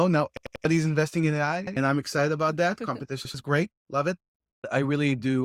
now everybody's investing in AI, and I'm excited about that. Competition is great. Love it. I really do.